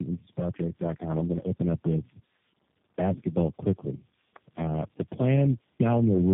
into spotrac.com. I'm going to open up with basketball quickly. Uh, the plan down the